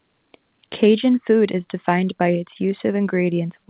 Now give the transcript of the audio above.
Cajun food is defined by its use of ingredients